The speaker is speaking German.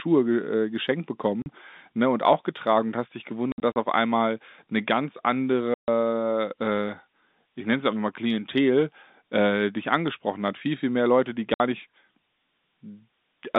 Schuhe ge äh, geschenkt bekommen ne? und auch getragen und hast dich gewundert, dass auf einmal eine ganz andere, äh, ich nenne es einfach mal Klientel, äh, dich angesprochen hat. Viel, viel mehr Leute, die gar nicht